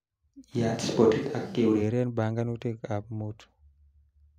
Yaat spotit ak keureren banganutikab motu